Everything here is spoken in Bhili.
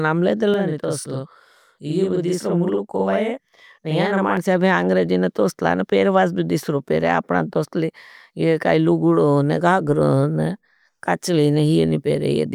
नाम ले देला ने तोसलो। ये भी दीसरो मुलुक को वाई। यहना माणशा भी आंग्रेजी न तोसला न पेरवास भी दीसरो पेरे। ये काई लुगुडो न गाग्रो न काचली न ही येनी पेरे। ये